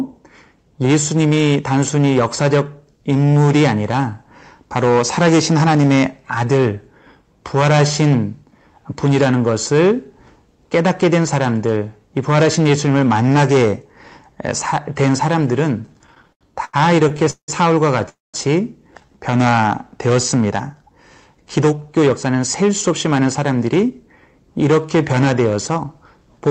예수님이 단순히 역사적 인물이 아니라 바로 살아계신 하나님의 아들, 부활하신 분이라는 것을 깨닫게 된 사람들, 이 부활하신 예수님을 만나게 된 사람들은 다 이렇게 사울과 같이 변화되었습니다. 기독교 역사는 셀 수 없이 많은 사람들이 이렇게 변화되어서